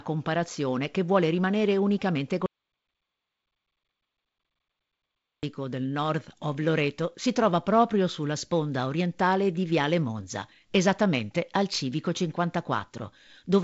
comparazione che vuole rimanere unicamente simbolico del North of Loreto si trova proprio sulla sponda orientale di Viale Monza, esattamente al Civico 54, dove